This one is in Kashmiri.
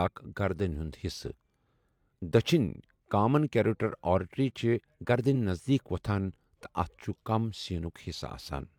بیٛاکھ گَردَن ہُنٛد حِصہٕ دٔچھِنؠ کامَن کیروٹِڑ آرٹری چھِ گَردَن نَذدیٖکھ وَتھان تہٕ اَتھ چھُ کَم سیٖنُک حِصہٕ آسان.